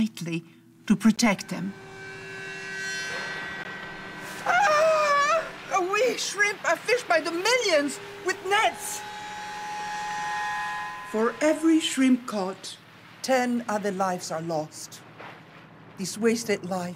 tightly to protect them. Ah! We shrimp are fished by the millions with nets. For every shrimp caught, ten other lives are lost. These wasted lives